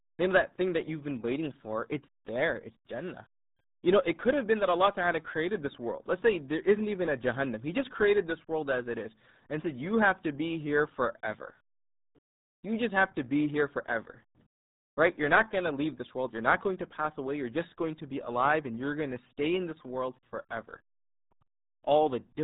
Then that thing that you've been waiting for, it's there. It's Jannah. You know, it could have been that Allah Ta'ala created this world. Let's say there isn't even a Jahannam. He just created this world as it is and said, You have to be here forever. You just have to be here forever right? You're not going to leave this world. You're not going to pass away. You're just going to be alive and you're going to stay in this world forever. All the